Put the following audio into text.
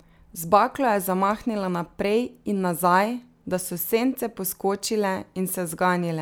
Z baklo je zamahnila naprej in nazaj, da so sence poskočile in se zganile.